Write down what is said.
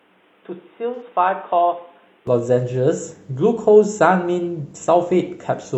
Tussils five Cough Lozenges Glucosamine Sulfate Capsules